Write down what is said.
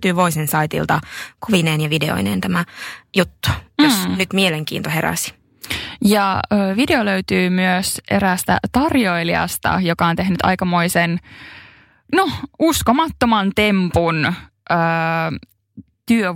Voisen saitilta kuvineen ja videoineen tämä juttu, jos mm. nyt mielenkiinto heräsi. Ja video löytyy myös eräästä tarjoilijasta, joka on tehnyt aikamoisen no, uskomattoman tempun ö, öö,